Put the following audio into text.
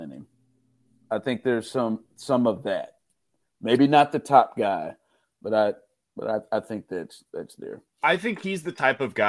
in him. I think there's some some of that. Maybe not the top guy, but I but I, I think that's that's there. I think he's the type of guy,